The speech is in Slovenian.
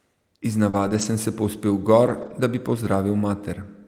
Iz navade sem se povzpel gor, da bi pozdravil mater.